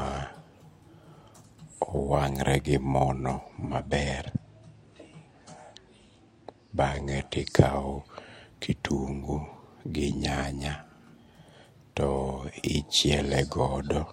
owang're gi mono maler, bang'e to ikawo kitungu gi nyanya to ichiele godo